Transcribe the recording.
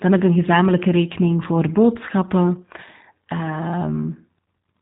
Dan hebben we een gezamenlijke rekening voor boodschappen. Ehm,